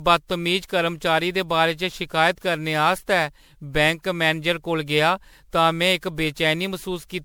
बदतमीज कर्मचारी दे बारे च शिकायत करने आस्तै बैंक मैनेजरै कोल गेआ तां में इक बेचैनी मसूस